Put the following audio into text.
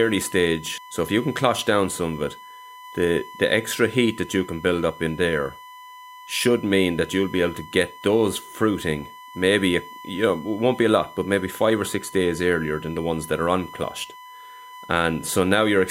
early stage, so if you can cloche down some of it, the, the extra heat that you can build up in there should mean that you'll be able to get those fruiting maybe, a, you know, won't be a lot, but maybe five or six days earlier than the ones that are uncloched. And so now you're